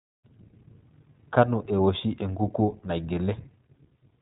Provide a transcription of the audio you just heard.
Kanu ewoshi enkukuo naigili?